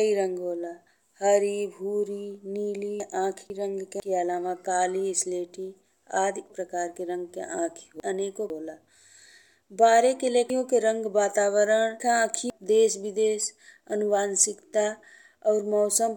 कई रंग होला। हरी, भूरा, नीली रंग के आँखिगी के अलावा काली, स्लेटी आदि अनेको प्रकार के रंग के आँखी होला। बारे के लेखन, अँखियोँ के रंग वातावरण, देश-विदेश, आनुवंशिकता और मौसम